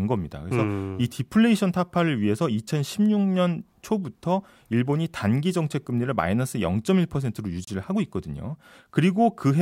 겁니다. 그래서 음. 이 디플레이션 타파를 위해서 2016년 초부터 일본이 단기 정책 금리를 마이너스 0.1%로 유지를 하고 있거든요. 그리고 그해